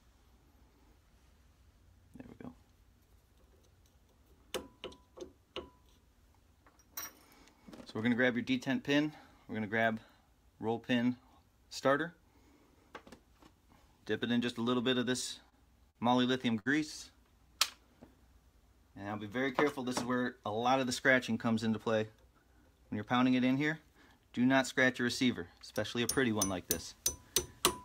So we're going to grab your detent pin. We're going to grab roll pin starter. Dip it in just a little bit of this Moly lithium grease. And I'll be very careful. This is where a lot of the scratching comes into play. When you're pounding it in here, do not scratch your receiver, especially a pretty one like this. I'm